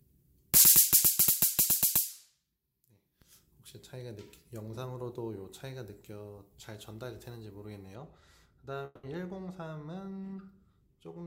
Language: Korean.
혹시 차이가 느끼, 영상으로도 요 차이가 느껴 잘 전달이 되는지 모르겠네요. 그 다음에 103은 조금